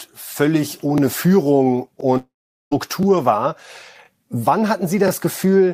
völlig ohne Führung und Struktur war, wann hatten Sie das Gefühl,